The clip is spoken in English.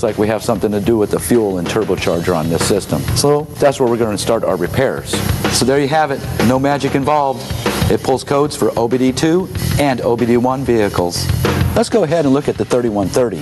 like we have something to do with the fuel and turbocharger on this system. So that's where we're going to start our repairs. So there you have it, no magic involved. It pulls codes for OBD2 and OBD1 vehicles. Let's go ahead and look at the 3130.